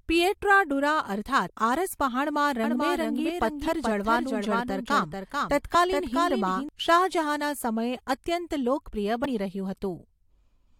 Pietra dura અર્થાત આરસપહાણમાં રંગબેરંગી પથ્થર જડવાનું જડતર કામ તત્કાલીન હિંદમા શાહજહાના સમયે અત્યંત લોકપ્રિય બની રહ્યું હતું.